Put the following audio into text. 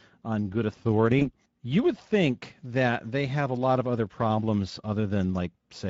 on good authority. You would think that they have a lot of other problems other than, like,